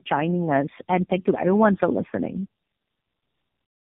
joining us. And thank you, everyone, for listening.